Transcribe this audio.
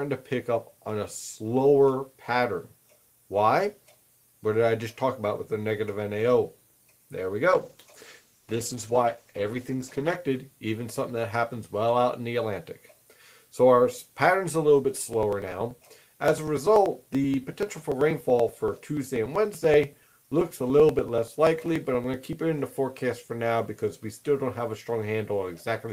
to pick up on a slower pattern. Why? What did I just talk about with the negative NAO? There we go. This is why everything's connected, even something that happens well out in the Atlantic. So our pattern's a little bit slower now. As a result, the potential for rainfall for Tuesday and Wednesday looks a little bit less likely, but I'm going to keep it in the forecast for now because we still don't have a strong handle on exactly